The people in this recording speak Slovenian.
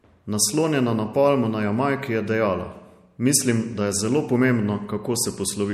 Naslonjena na palmo na Jamajki, je dejala: "Mislim, da je zelo pomembno, kako se posloviš.